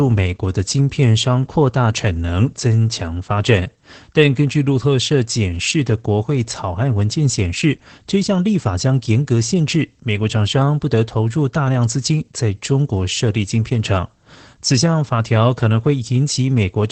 美国的晶片商扩大产能、增强发展。但根据路透社检视的国会草案文件显示，这项立法将严格限制美国厂商不得投入大量资金在中国设立晶片厂。此项法条可能会引起美国